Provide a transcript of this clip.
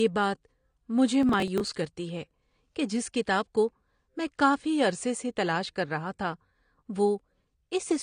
بات مجھے مایوس کرتی ہے کہ جس کتاب کو میں کافی عرصے سے تلاش کر رہا تھا وہ اس